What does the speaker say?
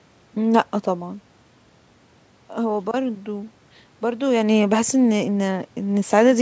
لا طبعا هو برضو برضو يعني بحس ان ان ان السعاده دي